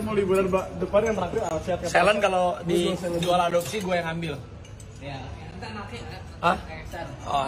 mau liburan depan yang terakhir sehat ya, Selen kalau di jual adopsi gue yang ambil. Ya, nanti anaknya. Eh, Hah? Eh, oh,